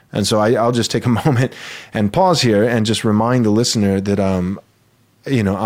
And so I, will just take a moment and pause here and just remind the listener that um, you know,